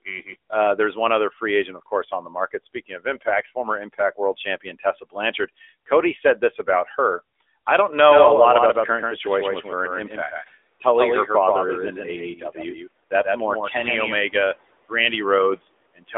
Mm-hmm. Uh, there's one other free agent, of course, on the market. Speaking of Impact, former Impact World Champion Tessa Blanchard. Cody said this about her. I don't know a lot about the current situation with her and Impact. Tully, her father, is in AEW. That's more Kenny Omega, Brandi Rhodes and